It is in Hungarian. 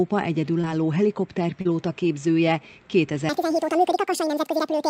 egyedülálló helikopterpilóta képzője 2017 óta működik a Kassai Nemzetközi Repülőtéren.